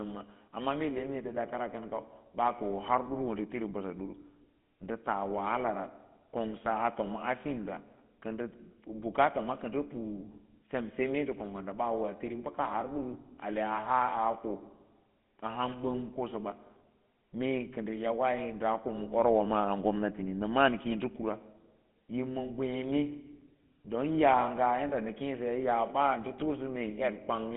damma kuma mee le mee dada kan lau baa ka wo har ma wo nda tiri mbasa diiru nda tas wahala ra kongea pu bukats ma ka nda pu sem sai mee nda konggonda baa wao tiri baka har duru ale woa ha aa ko a ham ban kosaba meeka nda yawai daa koma orwa maa a gomnati na malan kiyi nda kure yima ngwee me don yaa nga yadda na keesaya njang gaa nda toosa mee kwangya